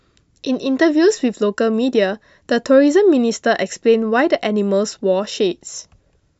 in interviews with local media the tourism minister explained why the animals wore shades